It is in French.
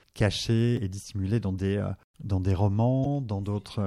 cachée et dissimulée dans des dans des romans, dans d'autres. Euh,